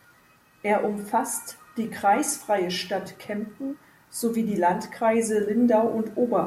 Er umfasst die kreisfreie Stadt Kempten sowie die Landkreise Lindau und